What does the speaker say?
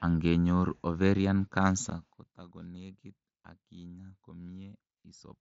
angenyor overian cancer kotakonegit ak kinyaa komiyee isob